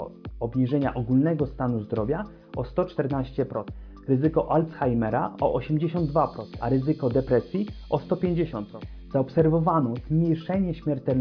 obniżenia ogólnego stanu zdrowia o 114%, ryzyko Alzheimera o 82%, a ryzyko depresji o 150%. Zaobserwowano zmniejszenie śmiertelności